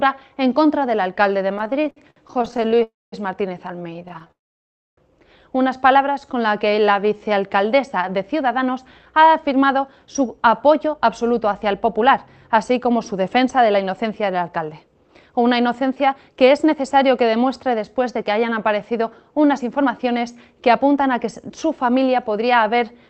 en contra del alcalde de Madrid, José Luis Martínez Almeida. Unas palabras con las que la vicealcaldesa de Ciudadanos ha afirmado su apoyo absoluto hacia el popular, así como su defensa de la inocencia del alcalde una inocencia que es necesario que demuestre después de que hayan aparecido unas informaciones que apuntan a que su familia podría haber